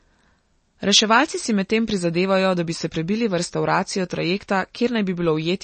Reševalci si medtem prizadevajo, da bi se prebili v restavracijo trajekta, kjer naj bi bilo ujetih